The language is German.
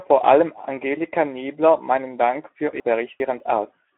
vor allem Angelika Niebler meinen Dank für ihren Bericht aus.